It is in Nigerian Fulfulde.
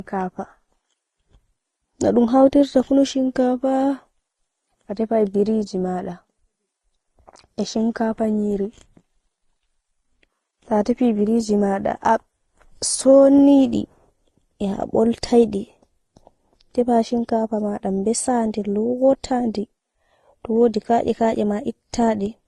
shinkafa, nodun hautiri kunu shinkafa a tefai biriji maɗa, e shinkafa nyiri ta tefi biriji maɗa ap somnidi, yo a boltai ɗi tefa shinkafa mada nbesa di lootdadi, towodi kanye kanye ma ittade,